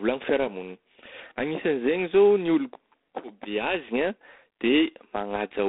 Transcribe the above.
fiarahamognina anisan'ny zegny zao ny ôlo ko- kô beazigna de magnaja